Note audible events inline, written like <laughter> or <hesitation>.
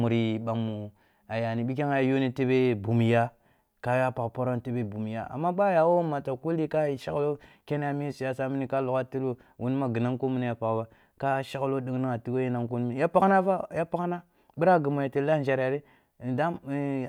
muri ɓah mu a yani, pikhem a yo ni tebe bumiya, ka ya pagh poroh a tebe bumiya, amma ɓoh a ya wo matakulli ka a shakloh kene me siyasa mini ka a yu’ah tigho wuni ghi nanko mini ya paghba, ka a shaklo deng na tigho nan kuni na ya paghna ta, ya paghna, ɓirah ghi mu ya tella a nȝhereri ndam <hesitation>